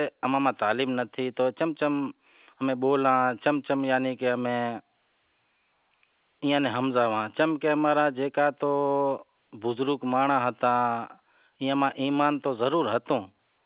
اماں میں تعلیم نتھی تو چم چم آپیں بولاں، چم چم ایئاں ناں ہمزاواں، چم کہ امارا بزرگ مانڑاں ہتا ایئاں ماں ایمان تو ضرور ہتو